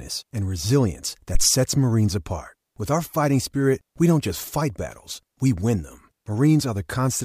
and resilience that sets Marines apart. With our fighting spirit, we don't just fight battles, we win them. Marines are the constant